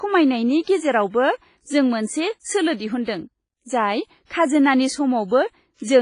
खमायनायनि गेजेरावबो, जों मोनसे सोलो दिहुन्दों, जाय खाजोनानि समावबो